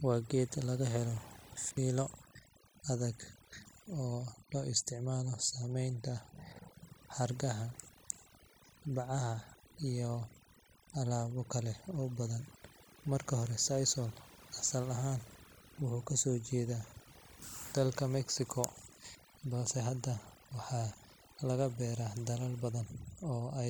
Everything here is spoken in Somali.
waa geed laga helo fiilo adag oo loo isticmaalo samaynta xargaha, bacaha iyo alaabo kale oo badan. Marka hore, sisal asal ahaan wuxuu ka soo jeedaa dalka Mexico, balse hadda waxaa laga beeraa dalal badan oo ay